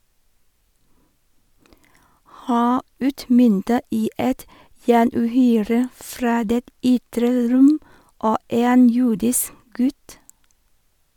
Her utmyntet i et jernuhyre fra det ytre rom og en jordisk gutt.